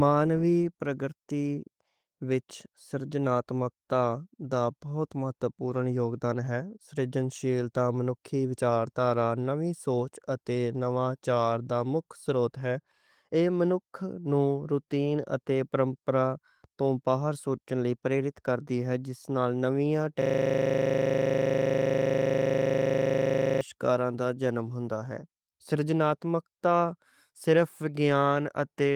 مانوی وکاس وچ سرجناتمکتا دا بہت اہم کردار ہے۔ سرجناتمک سوچ لوکاں نوں نویں خیالات تے اِنوویشن وال لے جاندی ہے۔ ایہہ لوکاں نوں روایتی طریقیاں تے روایتاں توں باہر سوچن لئی متاثر کردی ہے۔ پرابلم سالوِنگ، اینالیٹیکل جدت حاصل ہوندی ہے۔ سرجناتمکتا صرف سائنس تے